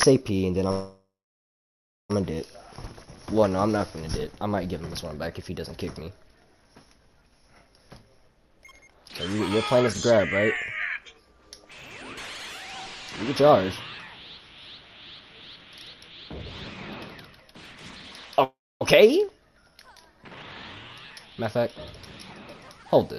ASAP, and then I'm gonna dip. Well, no, I'm not gonna dip. I might give him this one back if he doesn't kick me. So you, your plan is to grab, right? You can charge. Okay. Matter of fact, hold